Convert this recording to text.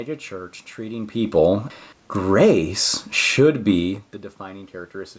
church treating people, grace should be the defining characteristic